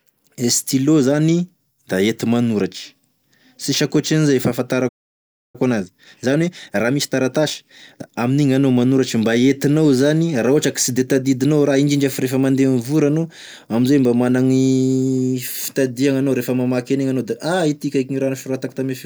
E stylo zany da enti-manoratry, sisy akotrin'izay e fahafantarako anazy, zany oe raha misy taratasy da amin'igny anao manoratry mba entinao zany raha ohatry ka sy de tadidinao i raha indrindra fa refa mandeha mivory anao amizay mba managny fitadidiagna anao refa mamaky an'igny anao da ah itiky kay raha nisoratako tame